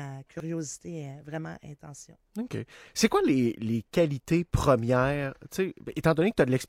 ma curiosité euh, vraiment intention. OK. C'est quoi les, qualités premières? Ben, étant donné que tu as de